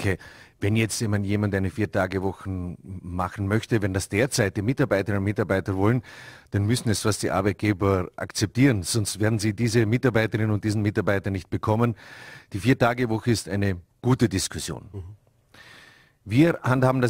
wenn jetzt jemand eine Viertagewoche machen möchte, wenn das derzeit die Mitarbeiterinnen und Mitarbeiter wollen, dann müssen es was die Arbeitgeber akzeptieren, sonst werden sie diese Mitarbeiterinnen und diesen Mitarbeiter nicht bekommen. Die Viertagewoche ist eine gute Diskussion. Mhm. Wir handhaben das